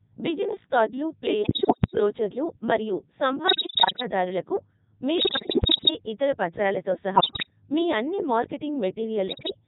business కార్డ్లు, ఫ్లైయర్లు, బ్రోచర్లు మరియు సంభావ్య ఖాతాదారులకు మీరు అందజేసే ఇతర పత్రాలతో సహా మీ అన్ని మార్కెటింగ్ మెటీరియల్లపై